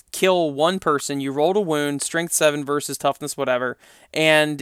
kill one person. You rolled a wound, strength 7 versus toughness, whatever, and